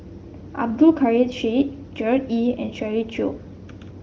Abdul Kadir Syed Gerard Ee and Shirley Chew